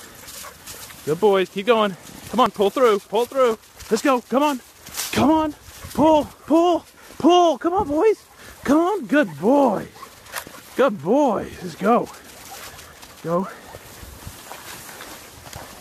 Good boys. Keep going. Come on, pull through. Pull through. Let's go. Come on. Come on. Pull. Pull. Pull. Come on, boys. Come on. Good boys. Good boys. Let's go. Go.